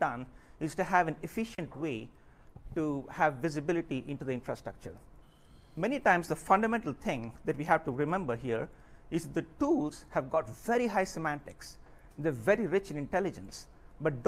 done is to have an efficient way to have visibility into the infrastructure. Many times, the fundamental thing that we have to remember here is the tools have got very high semantics. They're very rich in intelligence, but